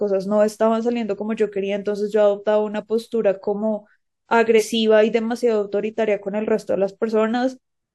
cosas no estaban saliendo como yo quería, entonces yo adoptaba una postura como agresiva y demasiado autoritaria con el resto de las personas